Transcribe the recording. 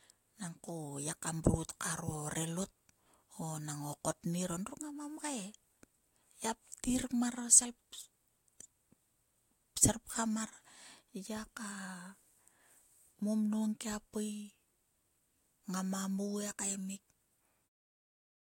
Nangko ngiaka mrot kar o relot o okotmir ngara mgai ngiak kptir kim mar serpgam mar ngiaka mommnong kia pui ngam a mou he kaemik o ngiak